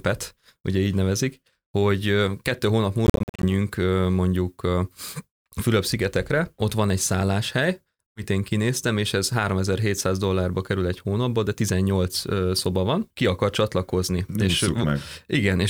kempet, ugye így nevezik, hogy kettő hónap múlva menjünk mondjuk Fülöp-szigetekre, ott van egy szálláshely, amit én kinéztem, és ez 3700 dollárba kerül egy hónapba, de 18 szoba van, ki akar csatlakozni. és, meg. Igen, és